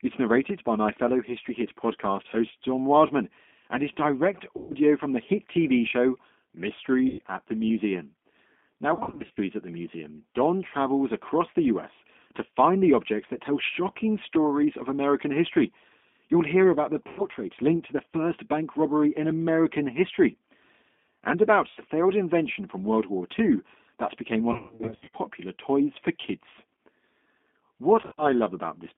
It's narrated by my fellow History Hit podcast host Don Wildman and is direct audio from the hit TV show Mysteries at the Museum. Now, on Mysteries at the Museum, Don travels across the US to find the objects that tell shocking stories of American history. You'll hear about the portrait linked to the first bank robbery in American history and about failed invention from World War II that became one of the most popular toys for kids. What I love about this